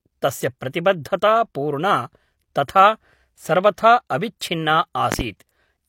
तस्य प्रतिबद्धता पूर्णा तथा सर्वथा अविच्छिन्ना आसीत्,